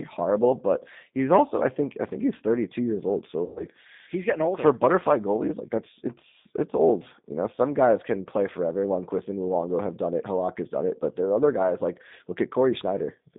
yeah. horrible but he's also i think i think he's 32 years old so like he's getting old for butterfly goalies like that's it's it's old you know some guys can play forever Lundqvist and Luongo have done it halak has done it but there are other guys like look at cory schneider